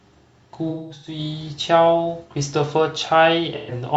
Khoo Swee Chiow Christopher Chia and